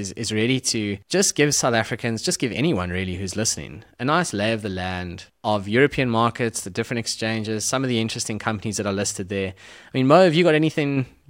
is, is really to just give South Africans, just give anyone really who's listening, a nice lay of the land of European markets, the different exchanges, some of the interesting companies that are listed there. I mean, Mo, have you got anything